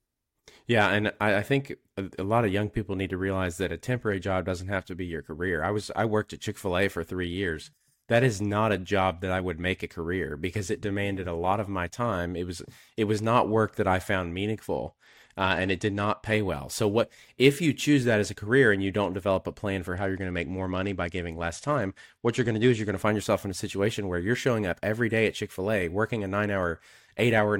Yeah, and I, I think a, a, lot of young people need to realize that a temporary job doesn't have to be your career. I was I worked at Chick Fil A for three years, that is not a job that I would make a career because it demanded a lot of my time. It was it was not work that I found meaningful, uh, and it did not pay well. So what if you choose that as a career and you don't develop a plan for how you're going to make more money by giving less time? What you're going to do is you're going to find yourself in a situation where you're showing up every day at Chick Fil A, working a nine hour, eight hour,